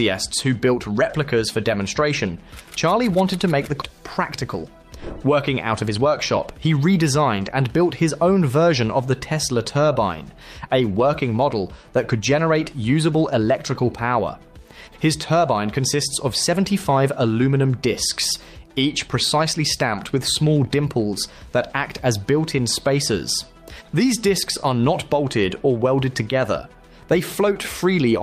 who built replicas for demonstration, Charlie wanted to make the practical. Working out of his workshop, he redesigned and built his own version of the Tesla turbine, a working model that could generate usable electrical power. His turbine consists of 75 aluminum discs, each precisely stamped with small dimples that act as built-in spacers. These discs are not bolted or welded together. They float freely